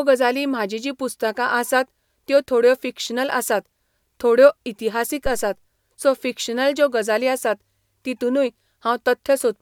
गजाली म्हाजी जी पुस्तकां आसात त्यो थोड्यो फिक्शनल आसात थोड्यो इतिहासीक आसात सो फिक्शनल ज्यो गजाली आसात तितुनूय हांव तथ्य